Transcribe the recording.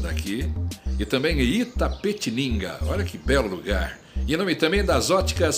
daqui, e também em Itapetininga, olha que belo lugar. E nome também das óticas